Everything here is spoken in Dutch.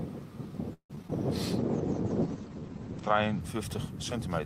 centimeter.